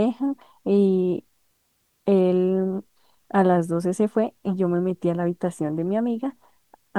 pareja y él a las 12 se fue y yo me metí a la habitación de mi amiga